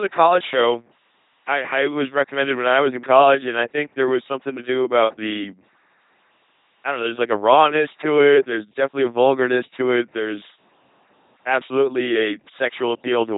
a college show. I I was recommended when I was in college, and I think there was something to do about the. I don't know. There's like a rawness to it. There's definitely a vulgarness to it. There's absolutely a sexual appeal to